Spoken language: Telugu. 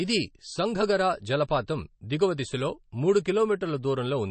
ఇది సంఘగరా జలపాతం దిగువ దిశలో మూడు కిలోమీటర్ల దూరంలో